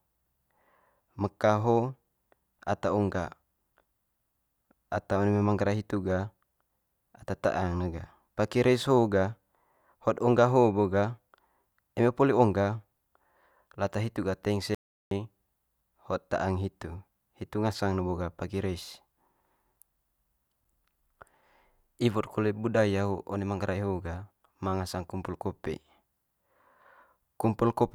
meka ho ata ongga, ata one mai manggarai hitu ga ata ta'ang ne ga. Pake reis ho ga, hot ongga ho bo ga eme poli ongga lata hitu ga teing seng one hot ta'ang hitu, hitu ngasang ne bo ga pake reis. Iwo'd kole budaya ho one manggarai ho ga ma ngasang kumpul kope. Kumpul kope